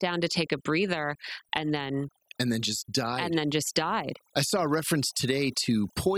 down to take a breather, and then and then just died. And then just died. I saw a reference today to